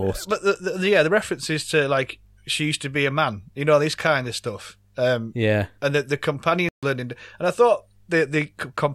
But, but the, the, yeah, the references to like she used to be a man, you know, this kind of stuff. Um, yeah, and the, the companions learning, and I thought the the